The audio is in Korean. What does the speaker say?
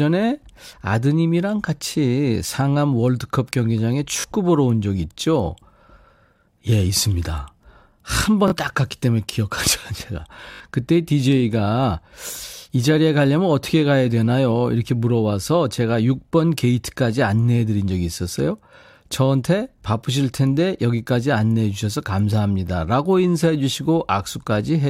예전에 아드님이랑 같이 상암 월드컵 경기장에 축구 보러 온 적 있죠? 예, 있습니다. 한번딱 갔기 때문에 기억하죠, 제가. 그때 DJ가 이 자리에 가려면 어떻게 가야 되나요? 이렇게 물어와서 제가 6번 게이트까지 안내해 드린 적이 있었어요. 저한테 바쁘실 텐데 여기까지 안내해 주셔서 감사합니다. 라고 인사해 주시고 악수까지 해